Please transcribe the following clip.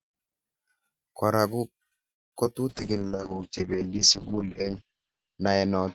Kora kotutikin lakok chebendi sukul eng naenotok.